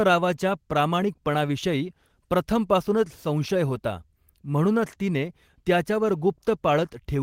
कृष्णरावच्या प्रामाणिकपणाविषयी प्रथमपासूनच संशय होता, म्हणूनच तिने त्याच्यावर गुप्त पाळत ठेवली